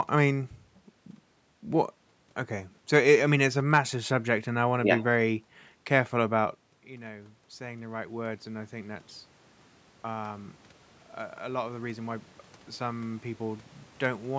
I mean, what? Okay, so it, I mean, it's a massive subject, and I want to yeah. be very careful about you know saying the right words, and I think that's um a, a lot of the reason why some people don't want